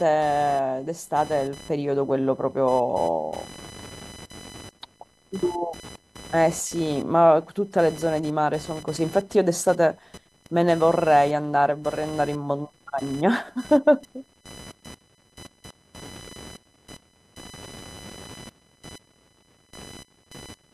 d'estate, d'estate è il periodo quello proprio eh sì, ma tutte le zone di mare sono così. Infatti io d'estate me ne vorrei andare, vorrei andare in montagna.